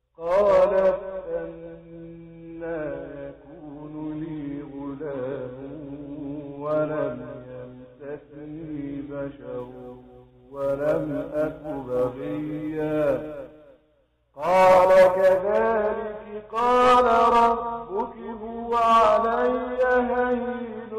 يكون لي غلام ولم يمسسني بشر ولم أك بغيا قال كذلك قال ربك هو علي هين